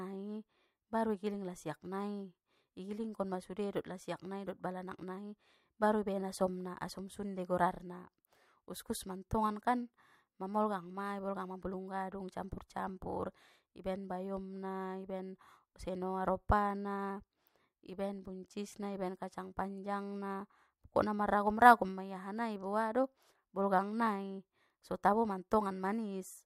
nai, baru igiling lasiak nai, i gilingkon ma sude dot lasik nai dot balanak nai, baru ibaen asomna asom sunde golarna, uskus mantongan kan, mamolgang ma i bolgang bulung gadung campur campur, ibaen bayomna, i baen seno eropana, i baen buncisna ibaen kacang panjangna, pokokna marragom ragom ma iaha nai bo aha do bolgang nai, so tabo mantongan manis.